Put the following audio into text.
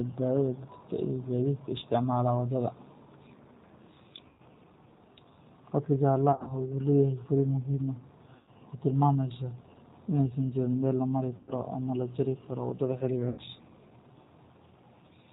badbaadada dadka iyo gaadiidka isticmaala wadada. Qadka jaalaha ah wuxuu leeyahay fariin muhim ah oo tilmaamaysa in aysan jirin meel la mari karo ama la jari karo wadada xilligaas,